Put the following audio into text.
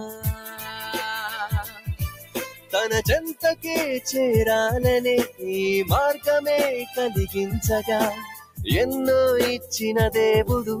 తన చెంతకే చేరాలనే ఈ మార్గమే కలిగించగా ఎన్నో ఇచ్చిన దేవుడు